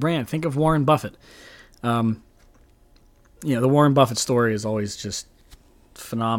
brand. Think of Warren Buffett. Um, you know, the Warren Buffett story is always just phenomenal.